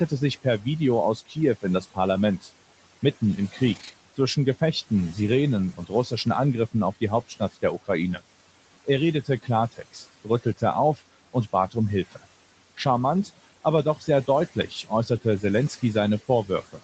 sich per Video aus Kiew in das Parlament. Mitten im Krieg, zwischen Gefechten, Sirenen und russischen Angriffen auf die Hauptstadt der Ukraine. Er redete Klartext, rüttelte auf und bat um Hilfe. Charmant, aber doch sehr deutlich äußerte Zelensky seine Vorwürfe.